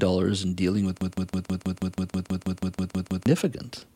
dollars and dealing with significant.